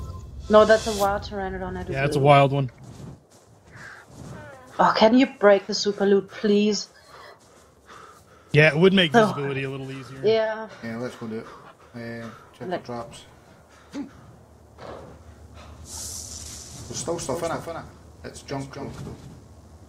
No, that's a wild pteranodon. I yeah, it's a wild one. Oh, can you break the super loot, please? Yeah, it would make oh. visibility a little easier. Yeah. Yeah, let's go do it. Uh, check like... the traps. There's still stuff in it. It's junk, though.